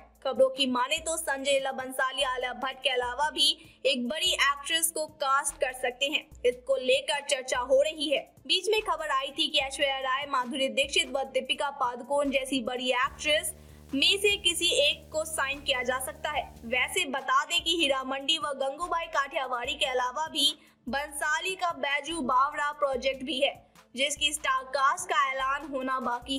खबरों की माने तो संजय लीला बंसाली आलिया भट्ट के अलावा भी एक बड़ी एक्ट्रेस को कास्ट कर सकते हैं इसको लेकर चर्चा हो रही है बीच में खबर आई थी कि ऐश्वर्या राय माधुरी दीक्षित व दीपिका पादुकोण जैसी बड़ी एक्ट्रेस में से किसी एक को साइन किया जा सकता है वैसे बता दें कि हीरा मंडी व गंगूबाई काठियावाड़ी के अलावा भी बंसाली का बैजू बावरा प्रोजेक्ट भी है जिसकी स्टारकास्ट का ऐलान होना बाकी